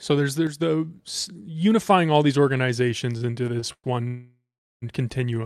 So there's there's the unifying all these organizations into this one continuum